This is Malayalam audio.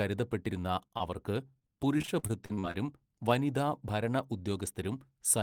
കരുതപ്പെട്ടിരുന്ന അവർക്ക് പുരുഷഭൃത്യന്മാരും വനിതാ ഭരണ ഉദ്യോഗസ്ഥരും